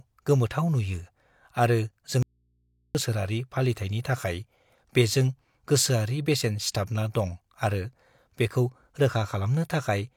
गोमोथाव नुयो आरो जोंनि बोसोरारि फालिथायनि थाखाय बेजों गोसोआरि बेसेन सिथाबना दं आरो बेखौ रोखा खालामनो थाखाय